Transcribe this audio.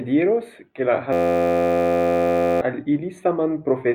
diros, ke la al ili saman